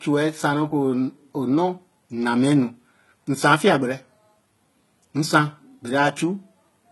chu wa nsan ro ku nno na m̄me nu nsan a fiya gbere, nsan ba ra chu